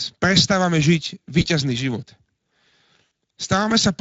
prestávame žiť výťazný život. Stávame sa